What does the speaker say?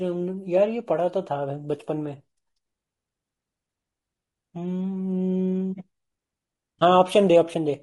रम- यार ये पढ़ा तो था मैं बचपन में हम्म हाँ ऑप्शन दे ऑप्शन दे